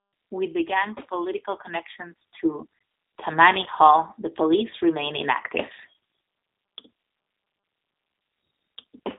With the gang's political connections to Tammany Hall, the police remained inactive.